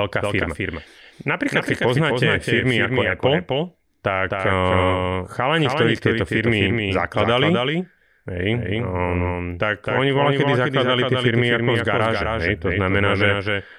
veľká firma. Napríklad, keď poznáte firmy ako Apple, tak uh, chalani, ktorí tieto firmy zakladali, hej, um, tak oni bola kedy zakladali tie firmy ako z garáže. Hej. To znamená, že